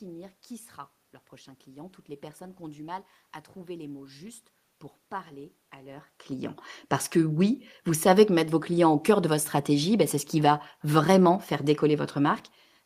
définir qui sera leur prochain client. Toutes les personnes qui ont du mal à trouver les mots justes pour parler à leurs clients. Parce que oui, vous savez que mettre vos clients au cœur de votre stratégie, ben, c'est ce qui va vraiment faire décoller votre marque,